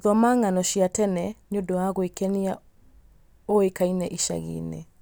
Gũthoma ng'ano cia tene nĩ ũndũ wa gwĩkenia ũĩkaine icagi-inĩ.